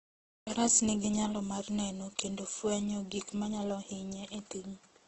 Faras nigi nyalo mar neno kendo fwenyo gik manyalo hinye e thim.